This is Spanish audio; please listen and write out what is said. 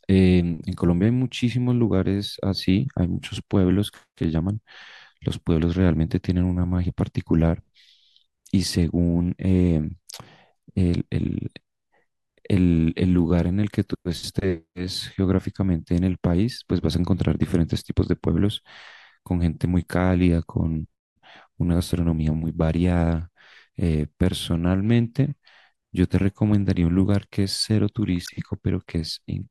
en en Colombia hay muchísimos lugares así, hay muchos pueblos que llaman. Los pueblos realmente tienen una magia particular y según eh, el, el- el, el lugar en el que tú estés geográficamente en el país, pues vas a encontrar diferentes tipos de pueblos con gente muy cálida, con una gastronomía muy variada. Eh, personalmente, yo te recomendaría un lugar que es cero turístico, pero que es